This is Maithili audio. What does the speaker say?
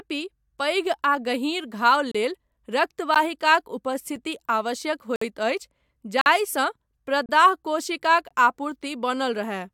पैघ आ गहीँर घाव लेल रक्त वाहिकाक उपस्थिति आवश्यक होइत अछि जाहिसँ प्रदाह कोशिकाक आपूर्ति बनल रहय।